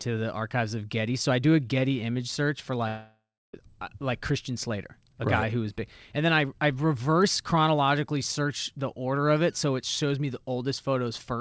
into the archives of Getty. So I do a Getty image search for like uh, like Christian Slater, a right. guy who was big. And then I I reverse chronologically search the order of it so it shows me the oldest photos